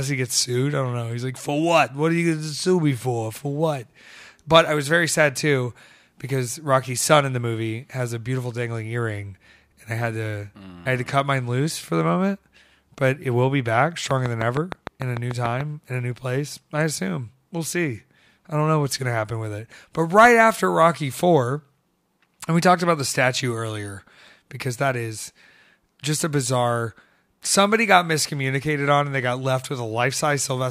he gets sued. I don't know. He's like, "For what? What are you going to sue me for? For what?" But I was very sad too because Rocky's son in the movie has a beautiful dangling earring I had to mm. I had to cut mine loose for the moment, but it will be back stronger than ever in a new time, in a new place. I assume. We'll see. I don't know what's going to happen with it. But right after Rocky 4, and we talked about the statue earlier because that is just a bizarre somebody got miscommunicated on and they got left with a life-size Sylvester